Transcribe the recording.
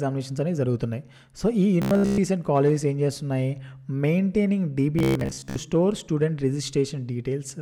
examinations అనేవి జరుగుతున్నాయి so ఈ యూనివర్సిటీస్ అండ్ కాలేజెస్ ఏం చేస్తున్నాయి maintaining DBMS to store student registration details